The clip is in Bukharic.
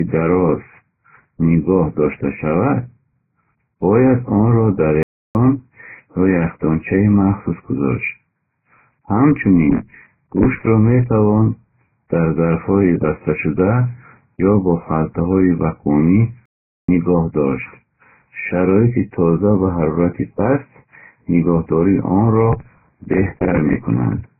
дароз нигоҳ дошта шавад, бояд онро дар яхдон ё яхдончаи махсус гузошт. Ҳамчунин, гӯштро метавон дар зарфҳои басташуда ё бо халтаҳои вакуумӣ нигоҳ дошт. Шароити тоза ва ҳарорати паст нигоҳдории онро беҳтар мекунад.